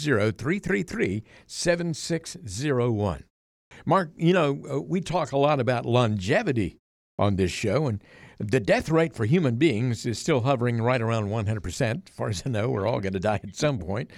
333 7601. Mark, you know, uh, we talk a lot about longevity on this show. And the death rate for human beings is still hovering right around 100%. As far as I know, we're all going to die at some point.